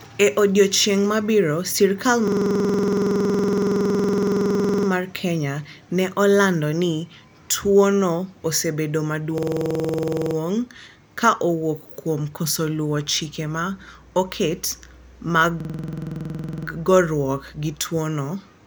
e odiechieng ma biro serikal mar Kenya ni landruok mar tuo no osebedo maduong ka owuok kuom koso luo chike ma oket mag gorwuok gi tuo no